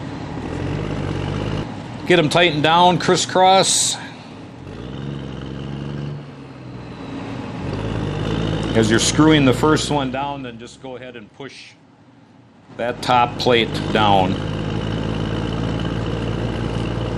Get them tightened down, crisscross. as you're screwing the first one down, then just go ahead and push that top plate down.